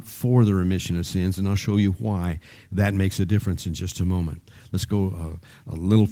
for the remission of sins, and I'll show you why that makes a difference in just a moment. Let's go a, uh, a little